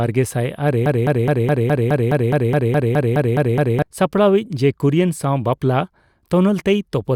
ᱵᱟᱨᱜᱮᱥᱟᱭ ᱟᱨᱮ ᱥᱟᱯᱲᱟᱣᱤᱡᱽ ᱪᱮ ᱠᱩᱨᱤᱭᱮᱱ ᱥᱟᱣ ᱵᱟᱯᱞᱟ ᱛᱚᱱᱚᱞᱛᱮᱭ ᱛᱚᱯᱚᱞ